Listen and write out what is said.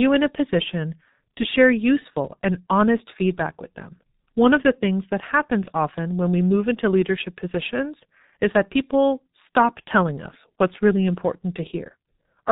you in a position to share useful and honest feedback with them? One of the things that happens often when we move into leadership positions is that people stop telling us what's really important to hear. Are